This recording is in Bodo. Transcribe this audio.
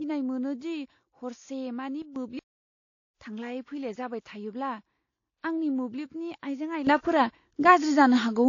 गिनाय मोनो दि हरसेमानि मोब्लिब थांलाय फैलाय जाबाय थायोब्ला, आंनि मोब्लिबनि आइजें आइलाफोरा गाज्रि जानो हागौ।